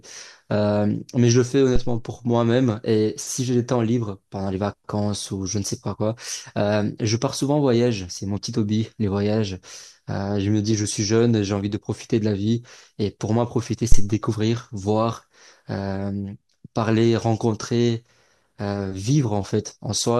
Euh, mais je le fais honnêtement pour moi-même. Et si j'ai des temps libres pendant les vacances ou je ne sais pas quoi, euh, je pars souvent en voyage. C'est mon petit hobby, les voyages. Euh, je me dis, je suis jeune, j'ai envie de profiter de la vie. Et pour moi, profiter, c'est découvrir, voir, euh, parler, rencontrer euh, vivre en fait en soi